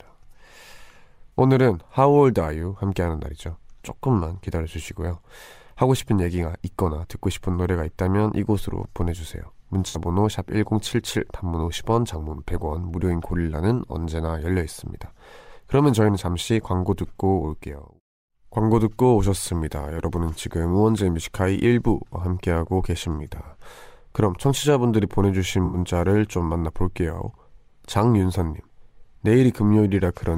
오늘은 How old are you? 함께하는 날이죠. 조금만 기다려 주시고요. 하고 싶은 얘기가 있거나 듣고 싶은 노래가 있다면 이곳으로 보내주세요. 문자번호 샵 1077 단문 50원 장문 100원 무료인 고릴라는 언제나 열려 있습니다. 그러면 저희는 잠시 광고 듣고 올게요. 광고 듣고 오셨습니다. 여러분은 지금 우원재 뮤지카이 1부와 함께하고 계십니다. 그럼 청취자분들이 보내주신 문자를 좀 만나볼게요. 장윤선님. 내일이 금요일이라